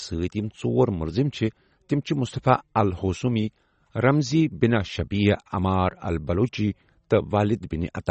سۭتۍ یِم ژور مُلزِم چھِ، تِم چھِ Mustafa al Hawsawi, Ramzi bin al Shibh, Ammar al Baluchi, تہٕ والِد بِن